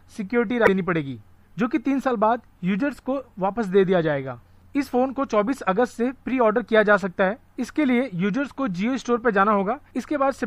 security देनी पड़ेगी जो कि तीन साल बाद यूजर्स को वापस दे दिया जाएगा इस फ़ोन को 24 अगस्त से प्री ऑर्डर किया जा सकता है इसके लिए यूजर्स को जियो स्टोर पर जाना होगा इसके बाद